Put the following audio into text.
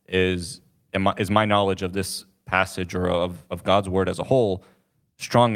Is am I, is my knowledge of this passage or of of God's word as a whole strong